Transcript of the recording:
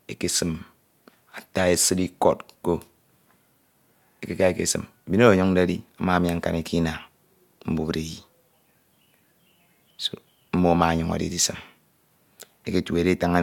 ekesim ata esid ikọd ko mbin oro ọnyuñde edi amamia nkanika inañ mbubreyi mmo ama ọnyañ edi edjsim eketudi edifin eno